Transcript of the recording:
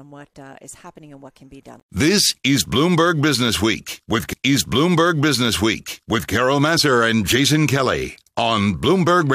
on what uh, is happening and what can be done. This is Bloomberg Business Week with Carol Massar and Jason Kelly on Bloomberg